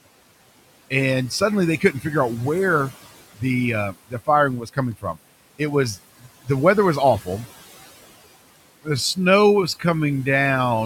And suddenly they couldn't figure out where the uh, the firing was coming from. It was the weather was awful. The snow was coming down